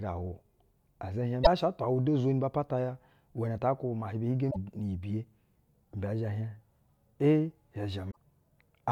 ga awo, a za hiɛƞmɛ yaa shɛ atwa-awɛ de zweni pata ya, iwɛnɛ ta akwubɛ maa ahiɛba hi gembi-ufwugwo ni, ni-iyi biye. Ibɛ ɛɛ zhɛ hieƞ ee hiɛ zhɛmɛ.